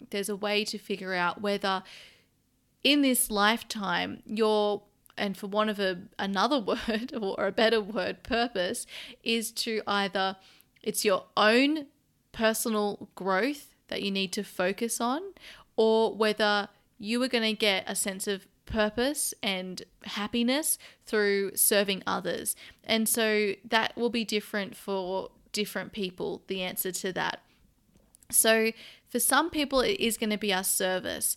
there's a way to figure out whether in this lifetime you're and for one of a, another word or a better word purpose is to either it's your own personal growth that you need to focus on or whether you are going to get a sense of purpose and happiness through serving others. And so that will be different for different people, the answer to that. So for some people, it is going to be our service.